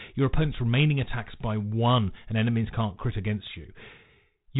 your opponent's remaining attacks by one, and enemies can't crit against you. You